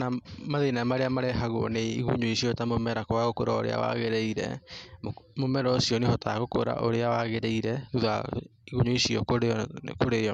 mathĩna marĩa marehagwo nĩ igunyũ icio ta mũmera kwaga gũkũra ũrĩa wagĩrĩire, mũmera ũcio nĩũhotaga gũkũra ũrĩa wagĩrĩire thutha wa igunyũ icio kũrĩo.